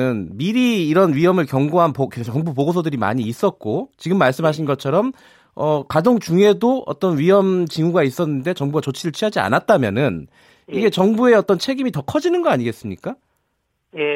미리 이런 위험을 경고한 보, 정부 보고서들이 많이 있었고 지금 말씀하신 예. 것처럼 어, 가동 중에도 어떤 위험 징후가 있었는데 정부가 조치를 취하지 않았다면은 이게 예. 정부의 어떤 책임이 더 커지는 거 아니겠습니까? 예,